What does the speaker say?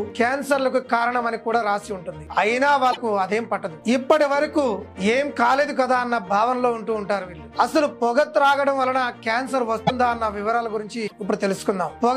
క్యాన్సర్లకు కారణం అని కూడా రాసి ఉంటుంది అయినా వాళ్ళకు అదేం పట్టదు ఇప్పటి వరకు ఏం కాలేదు కదా అన్న భావనలో ఉంటూ ఉంటారు వీళ్ళు అసలు పొగ త్రాగడం వలన క్యాన్సర్ వస్తుందా అన్న వివరాల గురించి ఇప్పుడు తెలుసుకుందాం పొగ